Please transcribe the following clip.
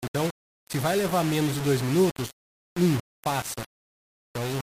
Então, se vai levar menos de dois minutos, um, faça. Então,